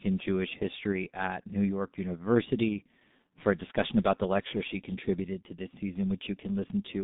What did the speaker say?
Jewish History at New York University, for a discussion about the lecture she contributed to this season, which you can listen to